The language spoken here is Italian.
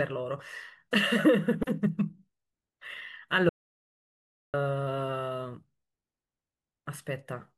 per loro. Allora, eh, Aspetta,